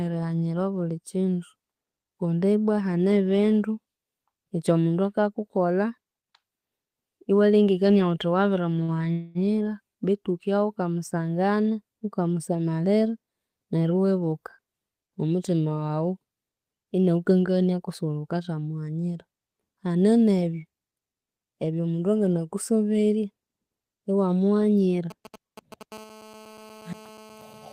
erighanyira obuli kindu, kundi ibbwa hane ebindu, eky'omundu akakukolha iwalhengekania wuthi wabiri mughanyira betu wukibya wukamusangana wukamusamalira neryo iwibuka, omuthima wawu inakukangania kusiwulikathamughanyira, hane n'ebyo eby'omundu anganakusoberya iwamughanyira.